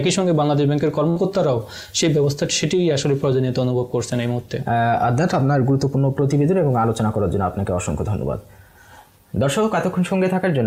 একই সঙ্গে বাংলাদেশ ব্যাংকের কর্মকর্তারাও সেই ব্যবস্থা সেটি আসলে প্রয়োজনীয়তা অনুভব করছেন এই মুহূর্তে আপনার গুরুত্বপূর্ণ প্রতিবেদন এবং আলোচনা করার জন্য আপনাকে অসংখ্য ধন্যবাদ দর্শক এতক্ষণ সঙ্গে থাকার জন্য